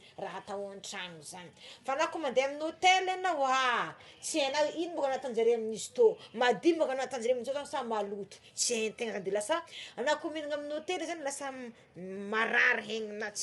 é mba atao antrano zagny fa anakoa mandeha amign'ny hôtely anao a tsy aignao ino ko raha ataonjareo amign'izy tony madio natajareo azo sa maloto tsy haintegna tegna de lasa alako mihinana amign'ny hôtely zagny lasa marary egnina tsy